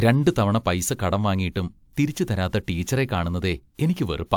രണ്ടു തവണ പൈസ കടം വാങ്ങിയിട്ടും തിരിച്ച് തരാത്ത ടീച്ചറെ കാണുന്നതേ എനിക്ക് വെറുപ്പാ.